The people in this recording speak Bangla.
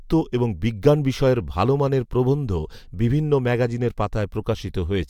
এবং বিজ্ঞান বিষয়ের ভালো মানের প্ৰবন্ধ বিভিন্ন ম্যাগাজিনের পাতায় প্রকাশিত হয়েছে